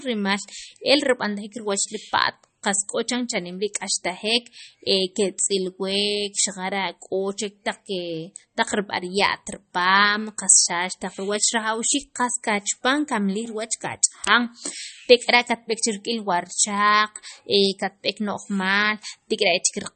rimal el rib'antajek riwach li pa't k'axtajek ketz'ilwek xaqara' k'o chek taq rib'ariya't ripaam qas xax taq riwach rajwxiik qas kachapan kamilij riwach kach'ajan tek'ara' katb'eek chi riij warichaak katb'eek no'jmaal tik'ira' e chek